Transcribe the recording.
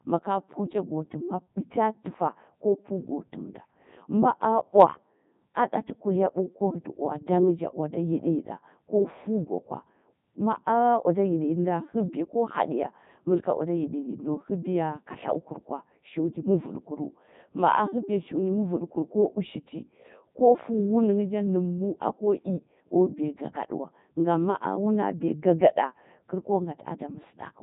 mala peu ja go tvm ma ɓita təfa ko pəu go təm nda ma’a bwa, adati kulebə ko hətə oada yida yilda nda həbiya ko haduya məlk oada yidə yidə ndo həbiya katlau kur kwa, shilum murudə kuru ma’a həbiya shi’u ni muvvudəvur ko ushiti, ko pəu wunə nghə ga nəmu ako i o ɓiya gagadə wa, ngam ma wuna ɓiya gagaɗa kər ko ngati ada məsəda kə